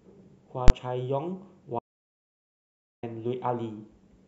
Hua Chai Yong Wang and Lut Ali